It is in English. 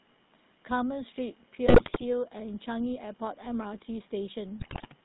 Carmen Street Peirce Hill and Changi Airport M R T Station